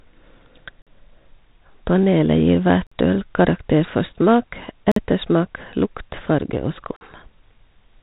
Panelet gir hvert øl karakter for smak, ettersmak, lukt, farge og skum.